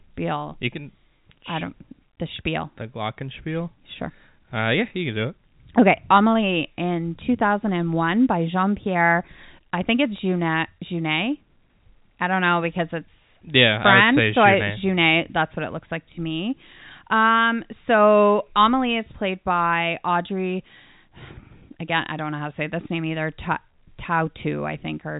spiel. You can. Sh- I don't. The spiel. The Glockenspiel. Sure. Uh, yeah, you can do it. Okay, Amelie in 2001 by Jean Pierre. I think it's Junet. Junet. I don't know because it's yeah, French. I so Junet. I, that's what it looks like to me. Um, so Amelie is played by Audrey. Again, I don't know how to say this name either. Ta- I think, or